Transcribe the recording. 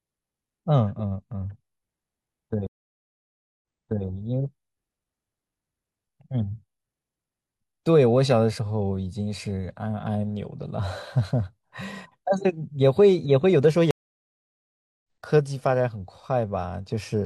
嗯嗯嗯，对，因为嗯。对，我小的时候已经是按按钮的了，但是也会也会有的时候也科技发展很快吧，就是